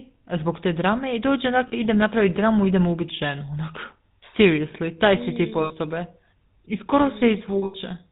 zbog te drame i dođe onak, idem napraviti dramu, idem ubiti ženu, onak. Seriously, taj si tip mm. osobe. I skoro se mm. izvuče.